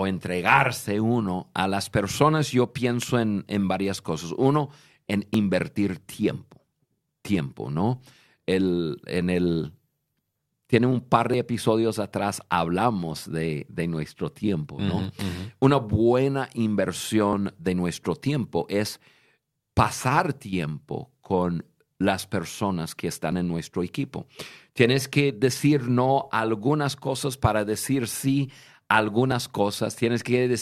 entregarse uno a las personas? Yo pienso en, en varias cosas. Uno, en invertir tiempo tiempo, ¿no? El, en el, tiene un par de episodios atrás hablamos de, nuestro tiempo, ¿no? Una buena inversión de nuestro tiempo es pasar tiempo con las personas que están en nuestro equipo. Tienes que decir no a algunas cosas para decir sí a algunas cosas. Tienes que